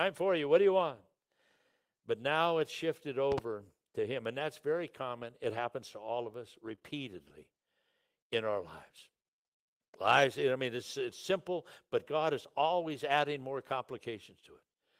I'm for you. What do you want? But now it's shifted over to him. And that's very common. It happens to all of us repeatedly in our lives. Lies, I mean, it's, it's simple, but God is always adding more complications to it,